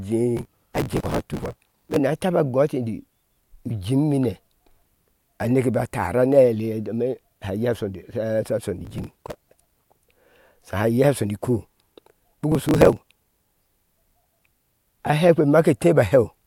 jea jea ekɔɔ shi ha tukɔɔ ime na hai taba gɔɔi eti ijim mi na a neke ba tara na eaile ye domin hɛ ashoni sha sha sho ni jim shaha iye sha shoni ikku buku shu he̱u a hekpe ma ke tebɔɔ heu